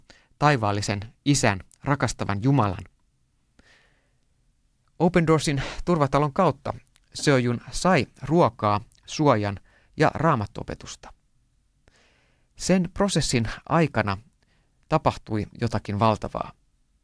taivaallisen isän rakastavan Jumalan – Open Doorsin turvatalon kautta Seojun sai ruokaa, suojan ja raamattuopetusta. Sen prosessin aikana tapahtui jotakin valtavaa.